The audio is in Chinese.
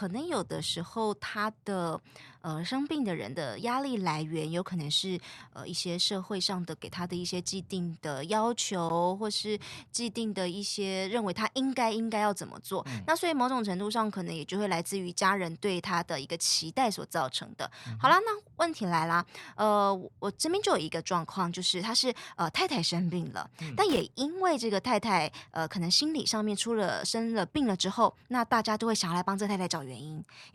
能有的时候，他的呃生病的人的压力来源，有可能是呃一些社会上的给他的一些既定的要求，或是既定的一些认为他应该应该要怎么做。那所以某种程度上，可能也就会来自于家人对他的一个期待所造成的。好啦，那问题来啦，呃，我这边就有一个状况，就是他是呃太太生病了，但也因为这个太太呃可能心理上面出了生了病了之后。那大家都会想要来帮这太太找原因，